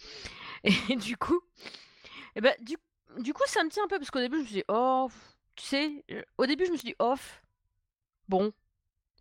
Et du coup, eh ben, du, coup, ça me tient un peu parce qu'au début, je me suis dit, oh, tu sais, au début, je me suis dit, off, bon,